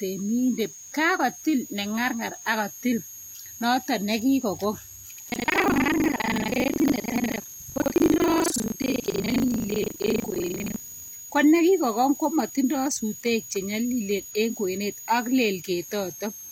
temindet, kakotil nengarngar ak notok nekikokong. Netakongarngar anan ketit netenden kotindoi sutek Che nyolileen en kwenet, konekikokong komotindoo sutek Che nyolilleen en kwenet ak leel ketotok.